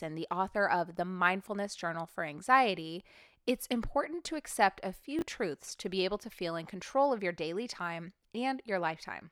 the author of The Mindfulness Journal for Anxiety, it's important to accept a few truths to be able to feel in control of your daily time and your lifetime.